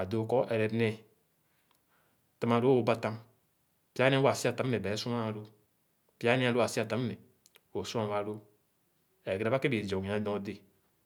dõõ kɔ õ ẽrẽ nẽẽ. Tẽmã lõõ õ batam, pya nẽẽ wãã si-a tanɔ ne bae sua lõõ, pya nẽẽ aló wãã si-a tanɔ ne, õ sua wa lõõ. Ereba ké bui zugea nordee,